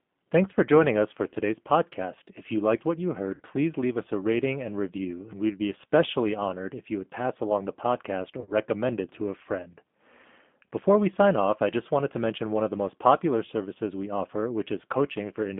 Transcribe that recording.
Thanks for joining us for today's podcast. If you liked what you heard, please leave us a rating and review, and we'd be especially honored if you would pass along the podcast or recommend it to a friend. Before we sign off, I just wanted to mention one of the most popular services we offer, which is coaching for